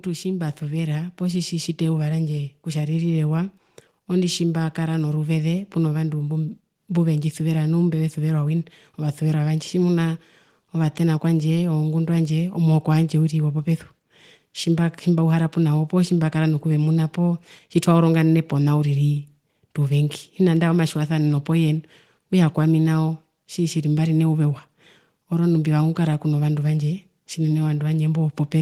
tjimbasuvera poo tjitjita euva randje kutja rire ewa oondi tjimbakara noruveze puno vandu vandje mbuvendjisuvera nu mbumbesuvera wina tjimuna ovatena kwandje ozongundwandje omuhoko wandje uriri wopopezu tjimba tjimbauhara punawo poo tjimbakara nokuvemuna poo tjitwaoronganene pona uriri tuvengi tjina andae omatjiwasaneno pooye nu okutja kwami nao tjiri tjiri nao mbari neyuva ewa orondu mbivanga okukara kuno vandu vandje tjinene ovandu vandje imba wopopezu.